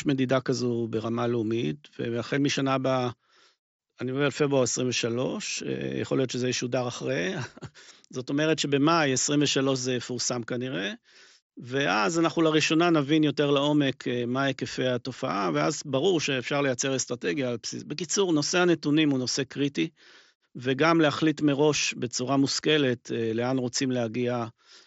מדידה כזו ברמה לאומית, והחל משנה הבאה, אני אומר, פברואר 23, אה, יכול להיות שזה ישודר אחרי, זאת אומרת שבמאי 23 זה יפורסם כנראה, ואז אנחנו לראשונה נבין יותר לעומק אה, מה היקפי התופעה, ואז ברור שאפשר לייצר אסטרטגיה על בסיס... בקיצור, נושא הנתונים הוא נושא קריטי, וגם להחליט מראש בצורה מושכלת לאן רוצים להגיע